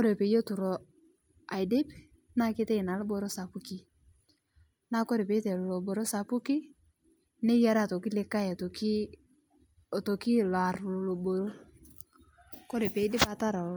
kore peyie etur aidip naa keitai naa lboroo sapukii naa kore peitai leloo boroo sapukii neyari otoki likai otoki lowar leloo boroo kore peidip ataraa